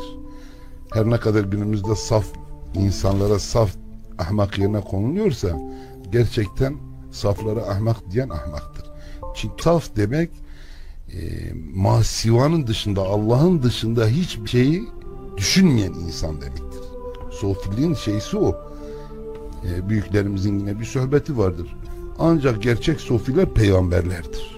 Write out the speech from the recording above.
Her ne kadar günümüzde saf insanlara saf ahmak yerine konuluyorsa gerçekten saflara ahmak diyen ahmaktır. Çünkü saf demek e, ee, masivanın dışında Allah'ın dışında hiçbir şeyi düşünmeyen insan demektir. Sofiliğin şeysi o. E, büyüklerimizin yine bir sohbeti vardır. Ancak gerçek sofiler peygamberlerdir.